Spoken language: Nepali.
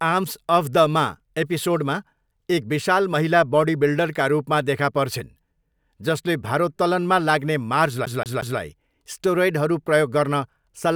आर्म्स अफ द मा' एपिसोडमा एक विशाल महिला बॉडीबिल्डरका रूपमा देखा पर्छिन्, जसले भारोत्तोलनमा लाग्ने मार्जलाई स्टेरोइडहरू प्रयोग गर्न